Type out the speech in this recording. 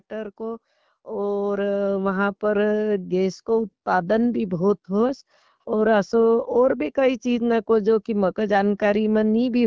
को और वहाँ पर गैस को उत्पादन भी बहुत होज। और असो और भी कई चीज नाको जो भी मेको जानकारी मा नी भी